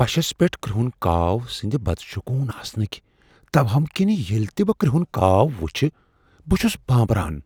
پشس پیٹھ كرہُن كاو سندِ بد شگوٗن آسنٕكہِ توہُم كِنہِ ییلہِ تہِ بہٕ كر٘ہُن كاو وُچھہِ بہٕ چُھس بانبران ۔